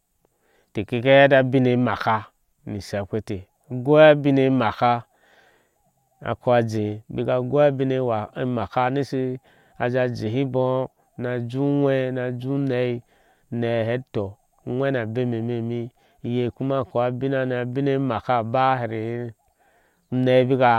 inteh keheti a biŋe emaká ni ishekpete igoi abiŋe maka a kho a jɛɛ bika kho abiŋe maka misa a jah jeehi bɔɔ sanana pa jii unɛe najii unŋwɛi a heti toh ugwene abeme eme mi iye kuma a kho abin hane abine maka a baa here eye unɛɛ i a baka